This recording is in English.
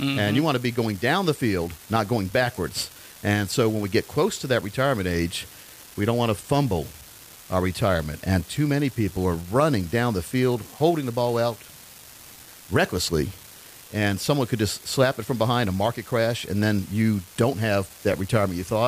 Mm-hmm. And you want to be going down the field, not going backwards. And so when we get close to that retirement age, we don't want to fumble our retirement. And too many people are running down the field, holding the ball out, recklessly and someone could just slap it from behind a market crash and then you don't have that retirement you thought